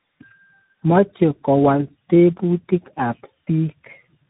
Moche kowol teputik ap piik.